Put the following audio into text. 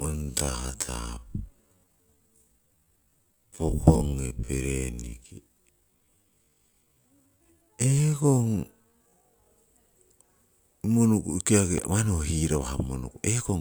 ngong tata pokongi pereniki, manni yaki hirawa mimonuku